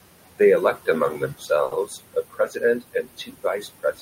They elect among themselves, a President and two Vice Presidents.